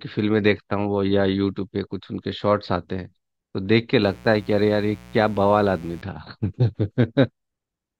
फिल्में देखता हूँ वो या यूट्यूब पे कुछ उनके शॉर्ट्स आते हैं तो देख के लगता है कि अरे यार ये क्या बवाल आदमी था